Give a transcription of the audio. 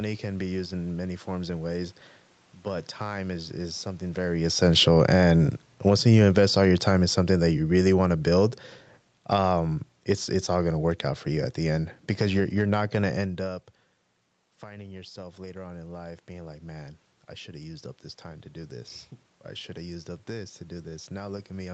money can be used in many forms and ways, but time is is something very essential. And once you invest all your time in something that you really want to build, um, it's it's all gonna work out for you at the end because you're you're not gonna end up finding yourself later on in life being like, man, I should have used up this time to do this. I should have used up this to do this. Now look at me,